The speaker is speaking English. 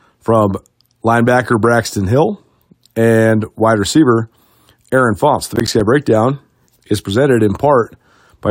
from linebacker Braxton Hill and wide receiver Aaron Fontes. The Big Sky Breakdown is presented in part by